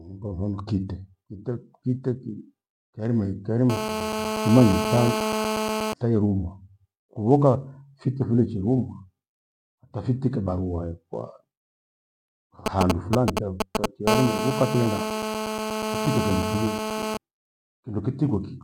Mmh! wa mfano kite, kite- kite ki- kyerime ikyerime fundishwa kimanye tan- tairuma. Kuvuka fitu filicheruma utafitike barua, eh! kwa handu flan kya- takyairima iphuka kighenda andu titike kendu tilile ki- kindo kitigo ki-